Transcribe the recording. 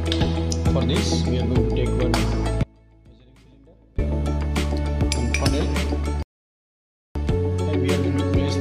for this we are going to take one and funnel we are going to place